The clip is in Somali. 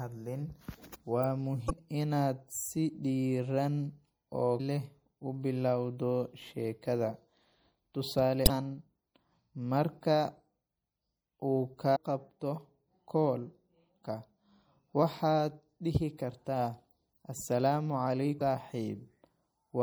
hadlin, waa muhiim inaad si diirran oo leh u bilowdo sheekada. Tusaale ahaan, marka uu qabto call-ka waxaad dhihi kartaa: “Asalaamu calaykum saaxiib,